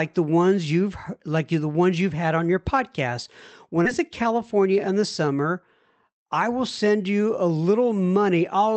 like the ones you've like the ones you've had on your podcast. When visit California in the summer." I will send you a little money. Oh,